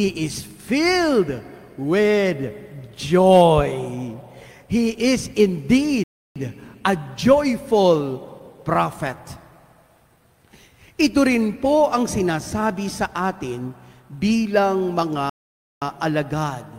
He is filled with joy. He is indeed a joyful prophet. Ito rin po ang sinasabi sa atin bilang mga alagad,